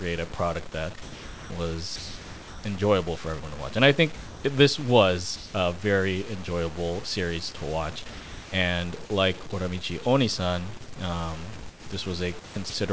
create a product that was enjoyable for everyone to watch. And I think this was a very enjoyable series to watch. And like Uramichi Oni-san, um, this was a considerable